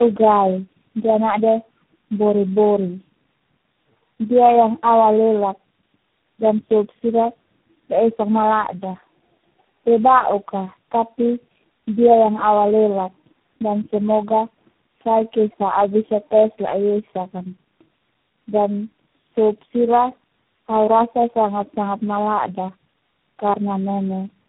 Paraguay ndia nade bori-bori ndia yang au alelak dan sup sila laiesak malada, be bauk tapi ndia yg au alelak dan semoga au bisa tes laiesak an, dan sup sila au rasa sangat sangat malada karna neme